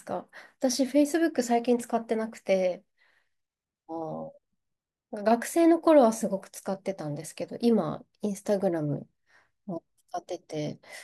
か。私、Facebook 最近使ってなくて、あー学生の頃はすごく使ってたんですけど、今、Instagram も使ってて、